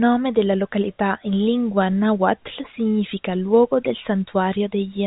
nome della località in lingua nahuatl significa "luogo del santuario degli